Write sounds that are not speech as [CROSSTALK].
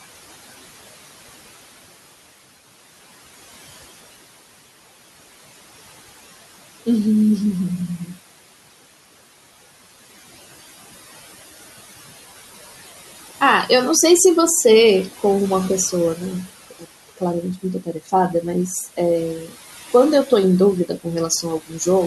[LAUGHS] Ah, eu não sei se você, como uma pessoa, né? claramente muito atarefada, mas é, quando eu tô em dúvida com relação a algum jogo,